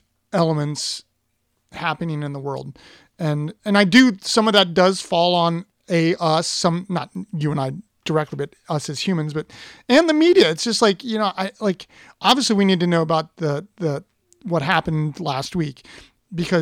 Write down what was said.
elements happening in the world. And and I do some of that does fall on a us some not you and I directly but us as humans but and the media it's just like you know I like obviously we need to know about the the what happened last week because